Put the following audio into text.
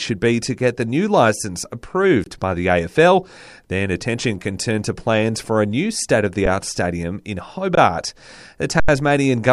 should be to get the new licence approved by the AFL. Then attention can turn to plans for a new state of the art stadium in Hobart. The Tasmanian